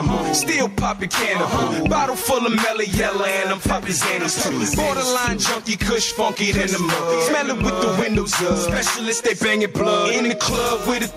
animal, still popping cannibal. Bottle full of mellow yellow, and I'm popping Xanax too. Borderline junkie, cush funky than the mud. Smell it with the windows up. Specialists, they banging blood. In the club with a